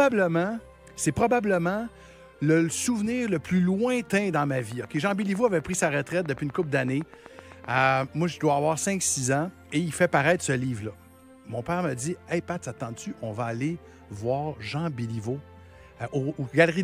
probablement. C'est probablement le souvenir le plus lointain dans ma vie. Jean Béliveau avait pris sa retraite depuis une couple d'années. Euh, moi, je dois avoir 5-6 ans et il fait paraître ce livre-là. Mon père m'a dit Hey, Pat, t'attends-tu On va aller voir Jean Béliveau euh, au aux, Galeries